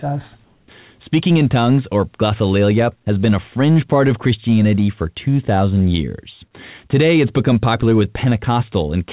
Speaking in tongues, or glossolalia, has been a fringe part of Christianity for 2,000 years. Today, it's become popular with Pentecostal and